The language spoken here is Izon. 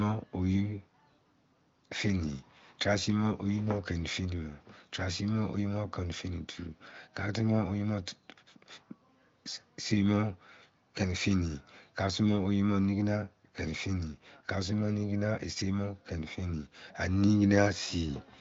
mo oyi feni, nein a sii, nein a sii keni